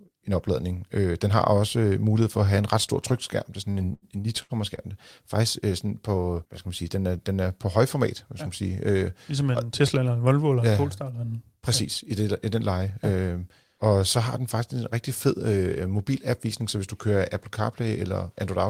en opladning. Øh, den har også øh, mulighed for at have en ret stor trykskærm, det er sådan en, en 9 tommer skærm. Faktisk øh, sådan på, hvad skal man sige, den er, den er på højformat, hvad skal man sige. Øh, ligesom en og, Tesla eller en Volvo eller ja, en Polestar eller en... Præcis, ja. i, det, i den leje. Ja. Øh, og så har den faktisk en rigtig fed øh, mobil-app-visning, så hvis du kører Apple CarPlay eller Android